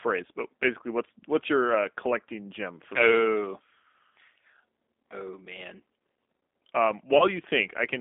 phrased but basically what's what's your uh, collecting gem for oh oh man um, while you think i can